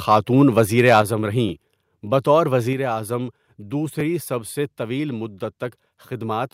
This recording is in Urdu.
خاتون وزیر اعظم رہیں، بطور وزیر اعظم دوسری سب سے طویل مدت تک خدمات